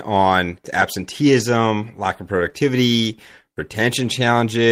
on absenteeism, lack of productivity, retention challenges,